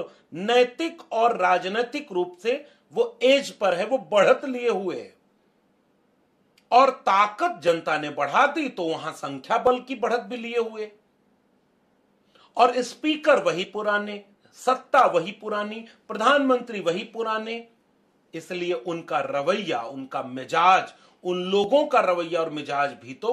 नैतिक और राजनीतिक रूप से वो एज पर है वो बढ़त लिए हुए है और ताकत जनता ने बढ़ा दी तो वहां संख्या बल की बढ़त भी लिए हुए और स्पीकर वही पुराने सत्ता वही पुरानी प्रधानमंत्री वही पुराने इसलिए उनका रवैया उनका मिजाज उन लोगों का रवैया और मिजाज भी तो